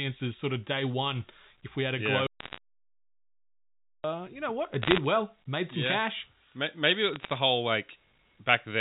audiences sort of day one if we had a yeah. global uh, you know what? It did well, made some yeah. cash. Maybe it's the whole like back then,